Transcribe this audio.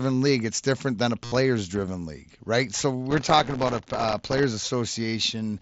league, it's different than a players-driven league, right? So we're talking about a uh, players' association